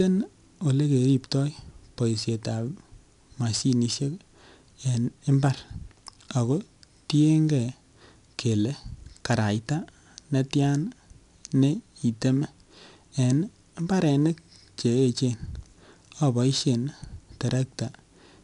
Ole keriptoi boisiet ab mashinisiek en mbar ago tienge kele karaita netian niteme en mbarenik Che echen aboisien terekta